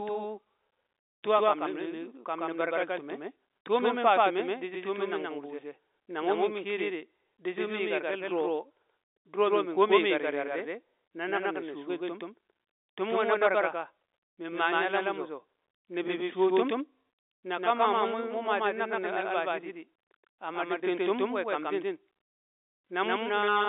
tuu- tuu a kan ni barkal tume tu min ta a tume dishi tu̱u̱ mi nang buur she, nang wu min kiye de, dishi wu mi yi̱kar kel duro duro min kuwo mi yi kar yi̱kar de na nakin ne shuwo kel tum tum nwe na barka, min maa nyala mi so, nibi shuwo tum, na ka ma mu- mu maa shin nakin ne Albashi di Amma di̱kti̱ tum we kam shin. na mun- na-